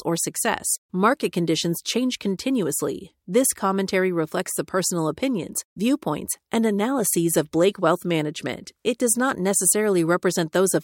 or success. Market conditions change continuously. This commentary reflects the personal opinions, viewpoints, and analyses of Blake Wealth Management. It does not necessarily represent those of